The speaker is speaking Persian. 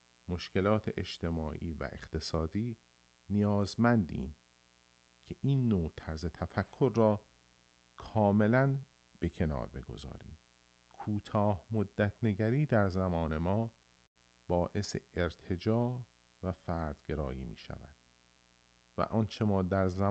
مشکلات اجتماعی و اقتصادی نیازمندیم که این نوع طرز تفکر را کاملا به کنار بگذاریم کوتاه مدت نگری در زمان ما باعث ارتجاع و فردگرایی می شود و آنچه ما در زمان